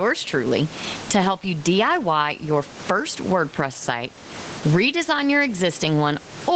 yours truly to help you DIY your first WordPress site, redesign your existing one,